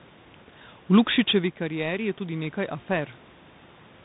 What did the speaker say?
V Lukšičevi karieri je tudi nekaj afer.